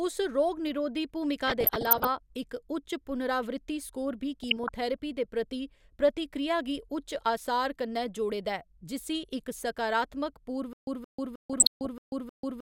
उस रोगनिरोधी भूमिका दे अलावा, इक उच्च पुनरावृत्ति स्कोर बी कीमोथेरेपी दे प्रति प्रतिक्रिया गी उच्च असार कन्नै जुड़े दा ऐ, जिस्सी इक सकारात्मक पूर्व